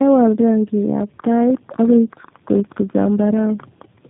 wal rangik ab tait agoi koik zambarau